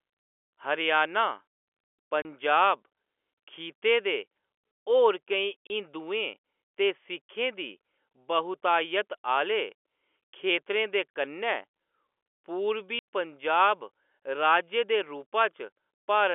हरियाणा, पंजाब खित्ते दे होर केईं हिंदुएं ते सिखें दी बहुतायत आह्‌ले खेत्तरें दे कन्नै, पूर्बी पंजाब राज्य दे रूपा च भारत